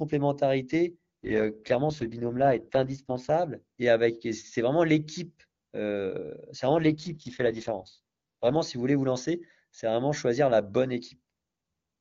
complémentarité et clairement, ce binôme-là est indispensable. Et avec, c'est vraiment l'équipe euh, c'est vraiment l'équipe qui fait la différence. Vraiment, si vous voulez vous lancer, c'est vraiment choisir la bonne équipe.